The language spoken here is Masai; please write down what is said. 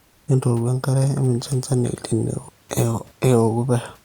entooku enkare, emincho enchan e El nino eeku pesho